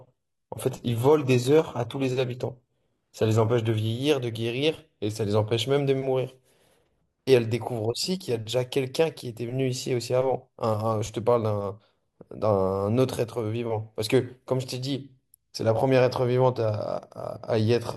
en fait, ils volent des heures à tous les habitants. Ça les empêche de vieillir, de guérir, et ça les empêche même de mourir. Et elle découvre aussi qu'il y a déjà quelqu'un qui était venu ici aussi avant. Un- un- je te parle d'un autre être vivant. Parce que, comme je t'ai dit, c'est la première être vivante à, à- à y être